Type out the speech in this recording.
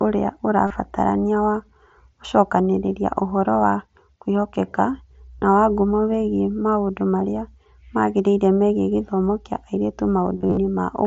ũrĩa ũrabatarania wa gũcokanĩrĩria ũhoro wa kwĩhokeka na wa ngumo wĩgiĩ maũndũ marĩa magĩrĩire megiĩ gĩthomo kĩa airĩtu maũndũ-inĩ ma